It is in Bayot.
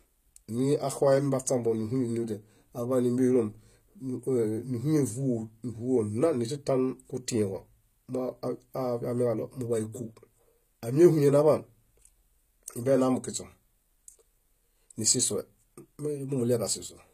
miaxomi baśambo, níhuyen vúo, vúo ɭã nitataan kutĩġo moafiamikalo muḃayu kú. Amiñahuyen aḃaan nimbiena mukiśu, nisisue monimuɭie kasisu.